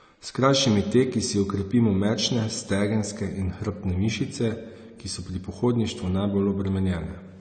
S krajšimi teki si okrepimo mečne, stegenske in hrbtne mišice, ki so pri pohodništvu najbolj obremenjene.